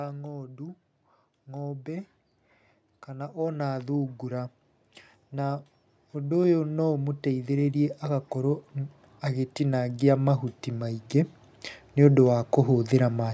ng'ondu, ng'ombe, kana ona thungura. Na ũndũ ũyũ no ũmeteithĩrĩrie agakorwo agĩtinangia mahuti maingĩ nĩũndũ wa kũhũthĩra